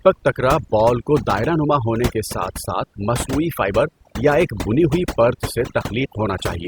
تکرا ball کو دائرہ نما ہونے کے ساتھ ساتھ مصنوعی فائبر یا ایک بنی ہوئی پرت سے تخلیق ہونا چاہئے۔